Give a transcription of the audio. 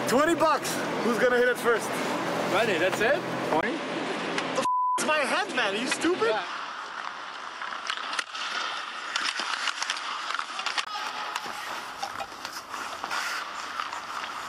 20 bucks. Who's gonna hit it first? Money. That's it. 20. It's my hand, man. Are you stupid? Yeah.